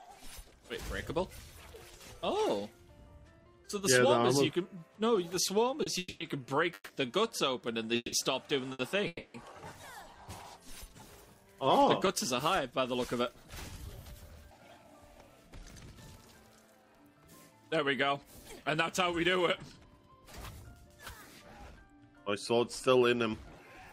Wait, breakable? Oh. So the yeah, swarmers you can no the swarmers you can break the guts open and they stop doing the thing. Oh, the guts is a hive by the look of it. There we go. And that's how we do it. My sword's still in him.